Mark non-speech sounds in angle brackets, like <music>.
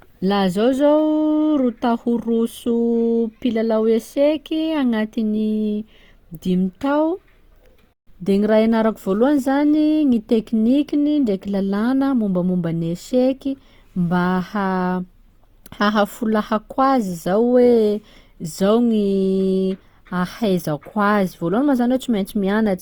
Laha zaho zô rô ta hiroso mpilalao eseky i agnatigny dimy tao, de gny raha ianarako vôloha zany gny teknikany ndreky lalàna mombamomba ny eseky i mba ha- hahafolahako azy zao hoe zao gny <hesitation> hahaizako azy, vôlohany mô zany hoe tsy maintsy mianatsy,